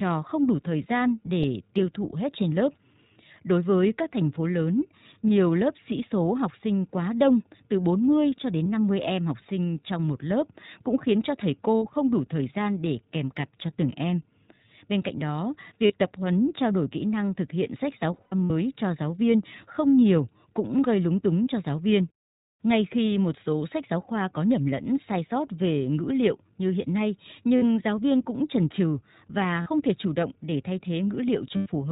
trò không đủ thời gian để tiêu thụ hết trên lớp – Đối với các thành phố lớn, nhiều lớp sĩ số học sinh quá đông, từ 40 cho đến 50 em học sinh trong một lớp cũng khiến cho thầy cô không đủ thời gian để kèm cặp cho từng em. Bên cạnh đó, việc tập huấn trao đổi kỹ năng thực hiện sách giáo khoa mới cho giáo viên không nhiều cũng gây lúng túng cho giáo viên. Ngay khi một số sách giáo khoa có nhầm lẫn sai sót về ngữ liệu như hiện nay, nhưng giáo viên cũng chần chừ và không thể chủ động để thay thế ngữ liệu cho phù